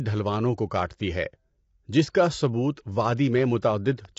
ڈھلوانوں کو کاٹتی ہے، جس کا ثبوت وادی میں متعدد